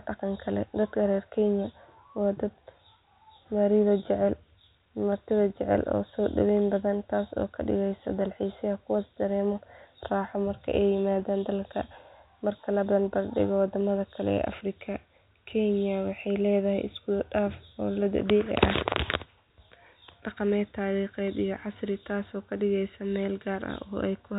dhaqanka leh dadka reer kenya waa dad martida jecel oo soo dhawayn badan taas oo ka dhigaysa dalxiisayaasha kuwo dareema raaxo marka ay yimaadaan dalka marka la barbardhigo wadamada kale ee Afrika kenya waxay leedahay isku dhaf ah oo ah dabiici dhaqameed taariikheed iyo casri taasoo ka dhigaysa meel gaar ah oo ay ku